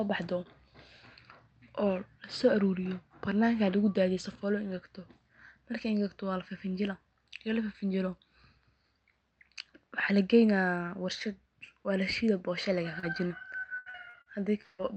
aruuriyo banaanka ayaa lagu daadiya si aay u engegto, markaay engegto waa la fifinjila kadib warshad ayaa lageyna bosha ayaa laga hagaajina, hadii kale